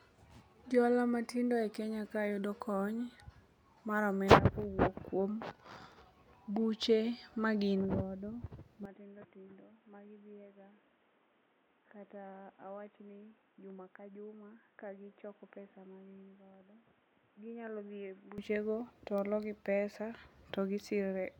Jo ohala matindo e Kenya ka yudo kony mar omenda kowuok kuom buche magin godo matindotindo magidhiye ga kata awachni juma ka juma kagichoko pesa magin godo ginyalo dhi e buchego to holo gi pesa to gisiro